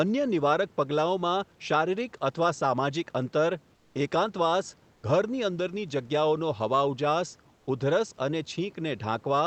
અન્ય નિવારક પગલાંઓમાં શારીરિક અથવા સામાજિક અંતર, એકાંતવાસ, ઘરની અંદરની જગ્યાઓનો હવાઉજાસ, ઉધરસ અને છીંકને ઢાંકવા,